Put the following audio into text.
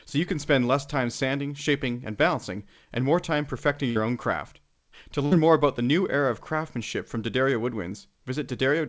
So you can spend less time sanding, shaping, and balancing, and more time perfecting your own craft. To learn more about the new era of craftsmanship from D'Addario Woodwinds, visit